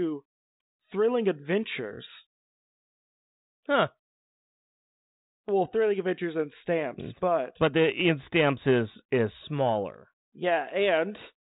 to thrilling adventures. Huh. Well, thrilling adventures and stamps, mm. but but the in stamps is is smaller. Yeah, and